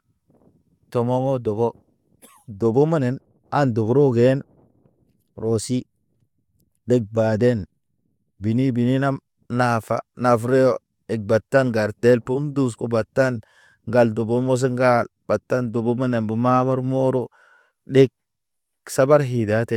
tɔmɔ mɔ dɔgɔ. Dogo ma nen an dogo ro gen, ro si deg baden, bini bini nam, na fa na freyo. Ek batan ŋgar te el pum ndus o batan ŋgal dogo moso ŋgal, batan dogo mane bo ma ɓar moro.